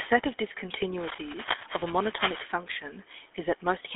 set of discontinuities of a monotonic function is at most